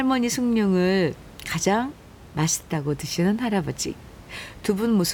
할머니 숭늉을 가장 맛있다고 드시는 할아버지. 두 분 모습을